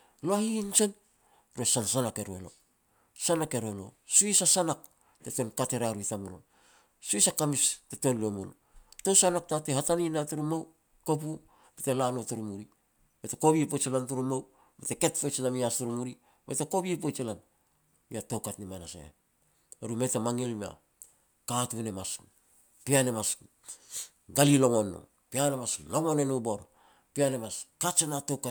lo a hihin jen ru e sansanak e ru elo. Sanak er elo, suhis a sanak te ten kat e ria ru tamulo, suhis a kamij te tuan lu e mulo. Tou sanak tei hatani na turu mou kopu be te la no turu muri, be te kovi poaj i nam turu mou, be te ket poaj i nam ias turu muri, be te kovi poaj i lan, iau a toukat ni manas e heh. E ru mei ta mangil mea katun e mas, pean e mas galilongon no pean e mas longon e nu bor, pean e mas kat e na toukat